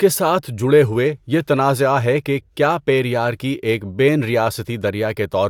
کے ساتھ جڑے ہوئے، یہ تنازعہ ہے کہ کیا پیریار کی ایک بین ریاستی دریا کے طور